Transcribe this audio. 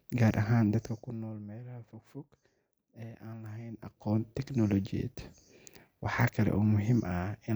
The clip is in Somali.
gaar ahaan dadka ku nool meelaha fog fog ee aan lahayn aqoon tiknoolajiyadeed. Waxa kale oo muhiim ah in